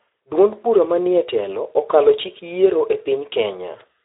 Duond bura manie e telo akalo chik yiero e piny kenya